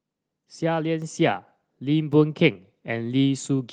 Seah Liang Seah Lim Boon Keng and Lim Sun